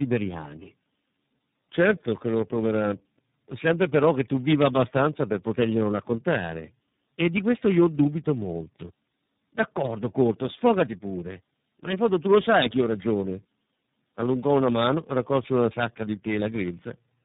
siberiani. Certo che lo proverà, sempre però che tu viva abbastanza per poterglielo raccontare. E di questo io dubito molto. D'accordo, corto, sfogati pure. Ma in fondo tu lo sai che ho ragione. Allungò una mano, raccolse una sacca di tela grezza